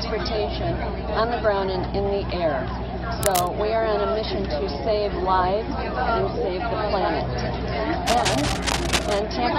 transportation on the ground and in the air. So we are on a mission to save lives and save the planet. And and Tampa